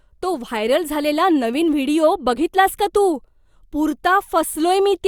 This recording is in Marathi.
तो व्हायरल झालेला नवीन व्हिडिओ बघितलास का तू? पुरता फसलोय मी